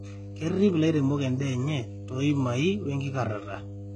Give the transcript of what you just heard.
kerrip ilairemok en'daa enye too imai we enkikarrata